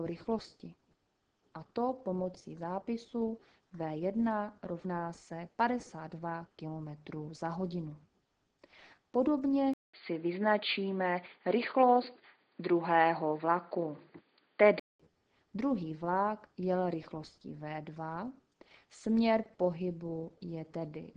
rychlosti, a to pomocí zápisu v1 rovná se 52 km za hodinu. Podobně si vyznačíme rychlost druhého vlaku. Tedy druhý vlak jel rychlostí V2, směr pohybu je tedy